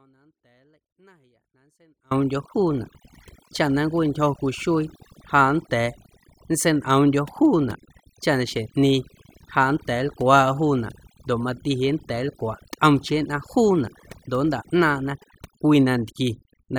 nntseiñꞌoomꞌndyo̱ juunaꞌ chaꞌ na nncweꞌntyjo̱ cwii xuee ja nnda̱a̱ nnseiñꞌoomꞌndyo̱ juunaꞌ chaꞌ na xjeⁿꞌñeeⁿ ja nnda̱a̱ nlcuaaꞌa juunaꞌ ndoꞌ mati jeꞌ nnda̱a̱ nlcwaꞌ ntꞌomcheⁿ nnꞌaⁿ juunaꞌ ndoꞌ nntaꞌnaaⁿꞌna cwii nantquie na